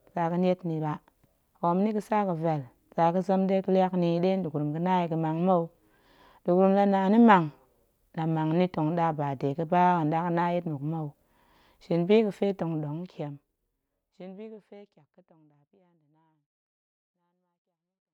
tsa ga̱niet ni ba, hoom ni ga̱tsa vel tsa ga̱zem ɗe ga̱liak ni yi ɗe nda̱gurum ga̱na yi ga̱mang mou, nda̱gurum la na ni mang, la mang ni tong ɗa ba de ga̱ba tong ɗa ga̱na yit muk mou, shin bi ga̱fe tong ɗong ntiem shin bi ga̱fe tyak ga̱ tong ɗa pya nda̱ naan, naan ma tyak muk tong